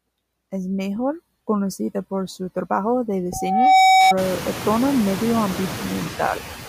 Es mejor conocida por su trabajo de diseño por el entorno medioambiental.